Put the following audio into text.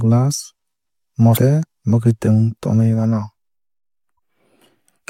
glass tei mwkhwtwng tonwui mano.